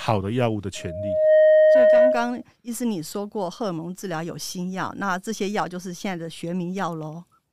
好的药物的权利。所以刚刚意思你说过荷尔蒙治疗有新药，那这些药就是现在的学名药喽？